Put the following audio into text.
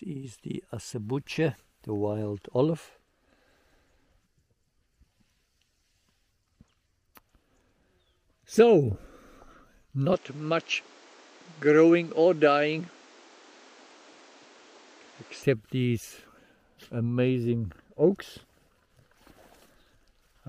is the acebuche, the wild olive. So, not much growing or dying except these amazing oaks.